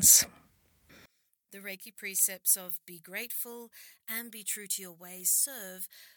The Reiki precepts of be grateful and be true to your ways serve